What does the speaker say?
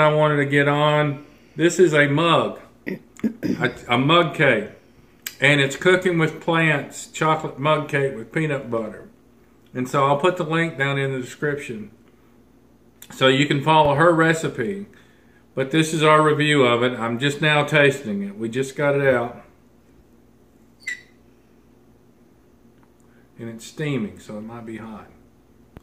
I wanted to get on. This is a mug, a, a mug cake. And it's cooking with plants, chocolate mug cake with peanut butter. And so I'll put the link down in the description so you can follow her recipe. But this is our review of it. I'm just now tasting it. We just got it out. and it's steaming, so it might be hot.